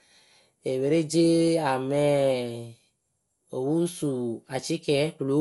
eperecee, amɛɛ opusu, acɩkɛɛ pɨ lóo